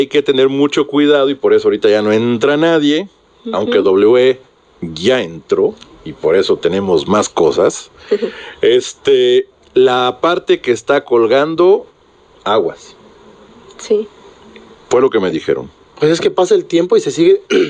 hay que tener mucho cuidado y por eso ahorita ya no entra nadie, aunque WE ya entró y por eso tenemos más cosas. este, la parte que está colgando aguas. Sí. Fue lo que me dijeron. Pues es que pasa el tiempo y se sigue,